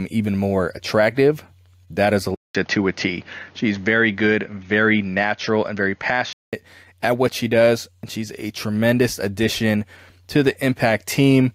them even more attractive, that is Alicia to a T. She's very good, very natural, and very passionate at what she does. And she's a tremendous addition to the Impact team